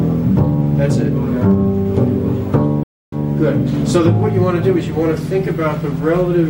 That's it. Good. So what you want to do is you want to think about the relative